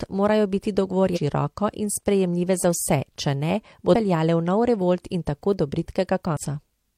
morajo biti dogovorjene široko in sprejemljive za vse, če ne, pripeljale v nov revolt in tako do bridkega konca.